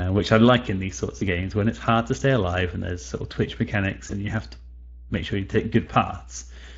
which I like in these sorts of games when it's hard to stay alive and there's sort of twitch mechanics and you have to make sure you take good paths.